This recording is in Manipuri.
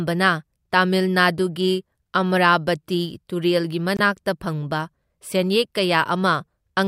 ꯑꯌꯥꯝꯕꯅ ꯇꯥꯃꯤꯜ ꯅꯥꯗꯨꯒꯤ ꯑꯃꯔꯥꯕꯇꯤ ꯇꯨꯔꯦꯜꯒꯤ ꯃꯅꯥꯛꯇ ꯐꯪꯕ ꯁꯦꯟꯌꯦꯛ ꯀꯌꯥ ꯑꯃ